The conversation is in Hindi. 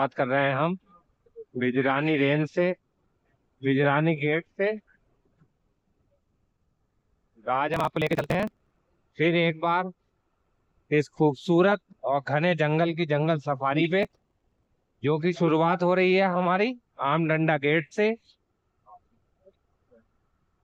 कर रहे हैं हम बिजरानी रेंज से बिजरानी गेट से तो आज हम आपको लेके चलते हैं फिर एक बार इस खूबसूरत और घने जंगल की जंगल सफारी पे जो कि शुरुआत हो रही है हमारी आम डंडा गेट से